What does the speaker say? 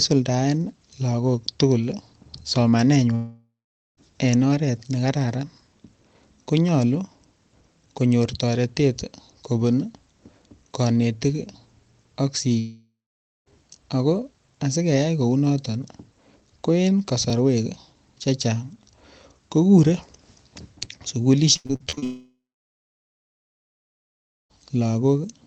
kaisuldaen logok tugul somanenywan en oret ne kararan ko nyolu konyor toretet kobun konetik ak sigik ako sigeyay kouu noton ii ko en kosorwek chechang kogure sukulishek tuyet logok